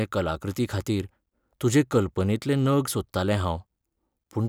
कलाकृतीखातीर तुजे कल्पनेंतले नग सोदतालें हांव, पूण